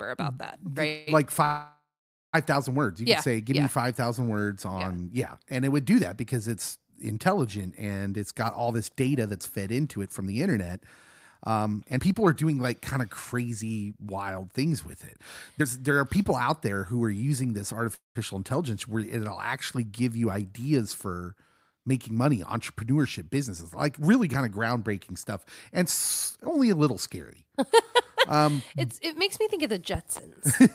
about that, mm, right? Like 5,000 words. You yeah. could say, give yeah. me 5,000 words on, yeah. And it would do that because it's intelligent and it's got all this data that's fed into it from the internet. Um, and people are doing like kind of crazy wild things with it there's there are people out there who are using this artificial intelligence where it'll actually give you ideas for making money, entrepreneurship, businesses, like really kind of groundbreaking stuff, and s- only a little scary. Um, it's it makes me think of the Jetsons.